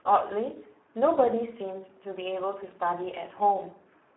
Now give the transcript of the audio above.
oddly nobody seemed to be able to study at home